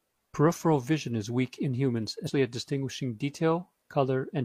Peripheral vision is weak in humans, especially at distinguishing detail, color, and